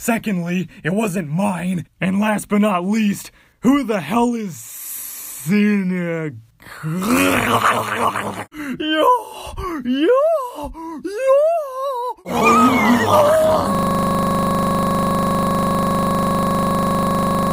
Secondly, it wasn't mine. And last but not least, who the hell is Synagogue? yo, yo, yo.